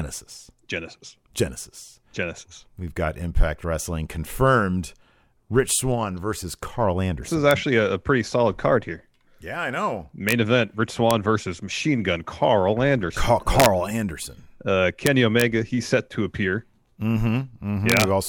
Genesis. Genesis. Genesis. Genesis. We've got Impact Wrestling confirmed. Rich Swann versus Karl Anderson. This is actually a, pretty solid card here. Yeah, I know. Main event: Rich Swann versus Machine Gun Karl Anderson. Karl Anderson. Uh, Kenny Omega, he's set to appear. Mm-hmm. mm-hmm. Yeah. We've also